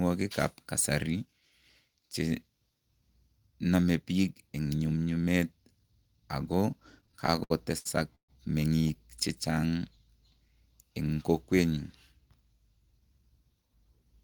mnyanwakikab kasari che name bik eng nyumnyumet ako kakotesak menging chechang eng kokwenyun.